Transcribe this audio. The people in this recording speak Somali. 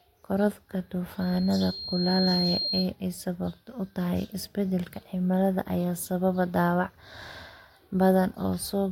Korodhka duufaanada kulaalale ee ay sabab u tahay isbedelka cimilada ayaa sababa dhaawac badan oo soo